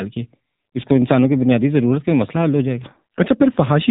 کے اس کو انسانوں کی بنیادی ضرورت کا مسئلہ حل ہو جائے گا اچھا پھر فحاشی